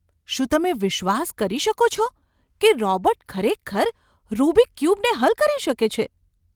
શું તમે વિશ્વાસ કરી શકો છો કે રોબોટ ખરેખર રુબિક ક્યુબને હલ કરી શકે છે?